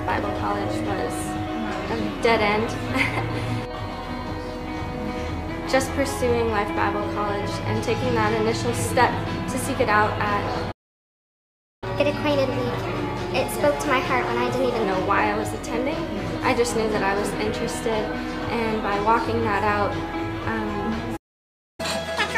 Bible College was a dead end. just pursuing Life Bible College and taking that initial step to seek it out at Get Acquainted Week, it spoke to my heart when I didn't even know why I was attending. I just knew that I was interested, and by walking that out, God called